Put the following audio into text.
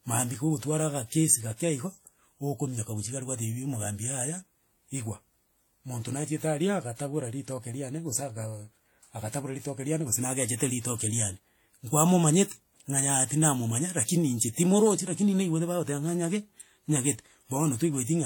mambia kogotwara agakesi gake igo, ookominyoka gochia iga aria gwatebia omogambi yaya igwa, monto nachiete aria agatabora ritoke riane gose akaaaa akatabora ritoke riane gose nagechete ritoke riane, nkwamomanyete, ng'a yaya tindamomanya, rakini inche timorochi rakini naigwete ng'a bagoteba ng'a nyage nyagete. Bono toigweti ng'a.